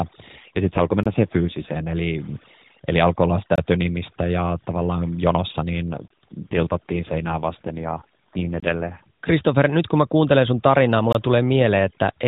ja sitten se alkoi mennä se fyysiseen, eli Eli alkoi olla sitä tönimistä ja tavallaan jonossa niin tiltattiin seinää vasten ja niin edelleen. Christopher, nyt kun mä kuuntelen sun tarinaa, mulle tulee mieleen, että